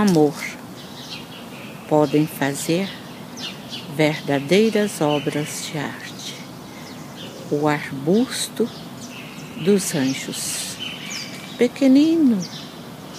amor, podem fazer verdadeiras obras de arte. O arbusto dos anjos, pequenino,